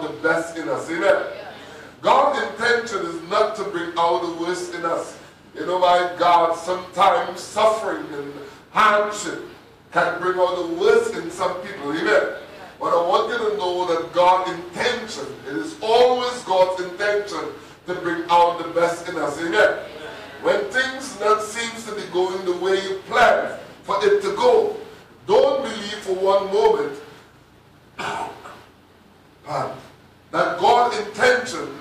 the best in us. Amen. Yeah. God's intention is not to bring out the worst in us. You know, why? God, sometimes suffering and hardship can bring out the worst in some people. Amen. Yeah. But I want you to know that God's intention, it is always God's intention to bring out the best in us. Amen. Yeah. When things not seems to be going the way you planned, for it to go. Don't believe for one moment that God's intention